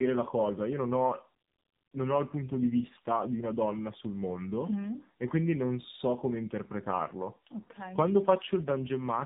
la cosa. Io non ho non ho il punto di vista di una donna sul mondo mm. e quindi non so come interpretarlo. Okay. Quando faccio il Dungeon